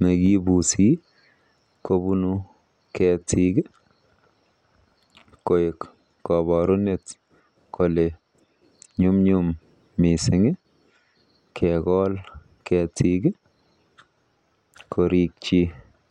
nekibuusi kobunu ketik koek koborunet kole nyumnyum mising keekol ketik korikyi